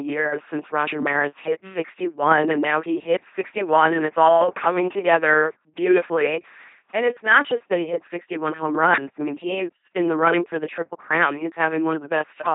years since Roger Maris hit mm. 61 and now he hit 61 and it's all coming together beautifully. And it's not just that he hit 61 home runs. I mean, he's in the running for the Triple Crown. He's having one of the best